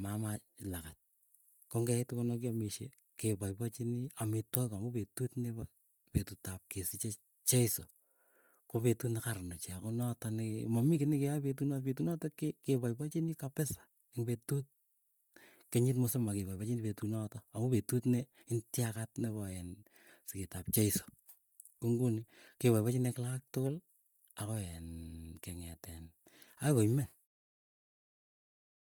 mama lagat. Kongeitu konokiamisye kepaipachini amitwok amuu petut nepa petut ab kesiche cheiso. Ko petut ne karan ochei, ako noto neke mamii kii nekeae petuno, petut notok kepaipachinii kapisa eng petut kenyit musima kepaipachinii petunotok. Amuu petut ne itiagat nepoin siket ap cheiso, ko nguni kepapachini ak laak tukul akoen keng'etin akoi koimen. Konaimen